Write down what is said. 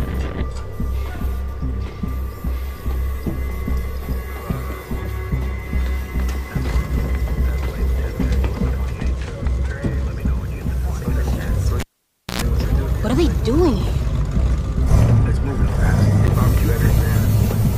What are they doing here?